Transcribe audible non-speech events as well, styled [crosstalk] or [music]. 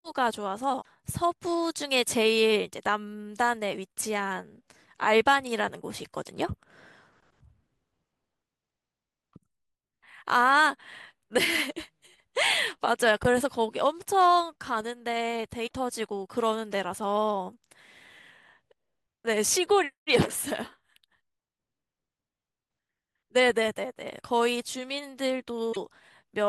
좋아서 서부 중에 제일 이제 남단에 위치한 알반이라는 곳이 있거든요. 아, 네, [laughs] 맞아요. 그래서 거기 엄청 가는데 데이터도 터지고 그러는 데라서, 네, 시골이었어요. [laughs] 네네네네. 거의 주민들도 몇